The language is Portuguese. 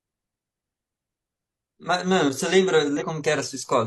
Mas, mano, você lembra, lembra como que era a sua escola?